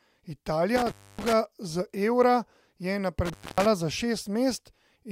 Italija, z Eura je napredovala za šest mest